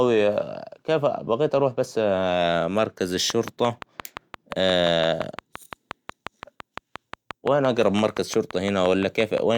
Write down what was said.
أخوى كيف بغيت بس أروح مركز الشرطة ، وين أقرب مركز شرطة هنا ولا كيف وين